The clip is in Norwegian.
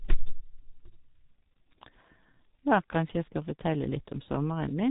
Ja, kanskje jeg skal fortelle litt om sommeren min.